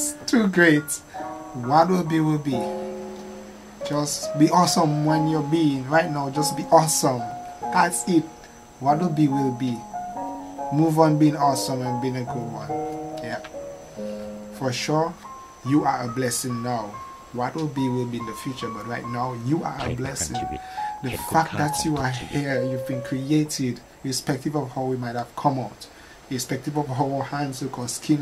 too great. What will be will be. Just be awesome when you're being right now. Just be awesome. That's it. What will be will be move on being awesome and being a good one. Yeah. For sure, you are a blessing now. What will be will be in the future, but right now you are a blessing. The fact that you are here, you've been created, irrespective of how we might have come out, irrespective of how our hands look, our skin